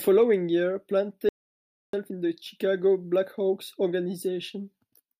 following year Plante himself in the Chicago Blackhawks organization.